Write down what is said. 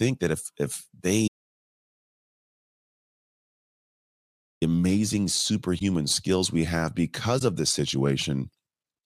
think that if if they amazing superhuman skills we have because of this situation,